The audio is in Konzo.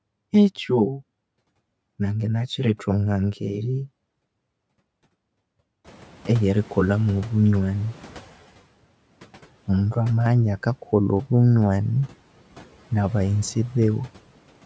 ekyo nanganakiretha omwa ngeri eyerikolhamu obunywani, omundu magha iniakakolha obunywani na baghenzi biwe